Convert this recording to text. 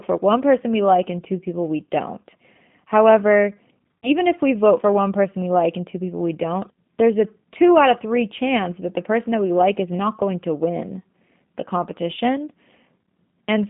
for one person we like and two people we don't. However, even if we vote for one person we like and two people we don't, there's a two out of three chance that the person that we like is not going to win the competition. And